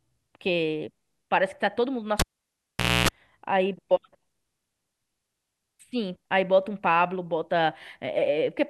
porque parece que tá todo mundo na Aí Sim, aí bota um Pablo, bota. é, é, é, porque